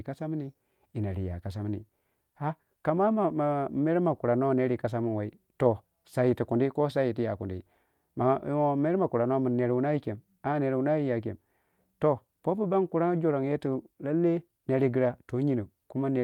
kasa mini yii nerwu yakasa mini ala kama ma kurannuwei ner wu kasa mini yii nerwu yakasa mini ala kama mo kuramnuwei nerwu kasammin wai toh sa yirtu kundi ko sa yirtu ya kundi ho mere ma kurannuwei min meru nerwuna yii kem nerwunna yii a kem toh popu ban kuranga jorandi yei tu lallei nerwu girra toh yinou kuma nerwu